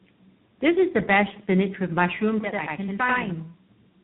this is the best spinach with mushroom that I can find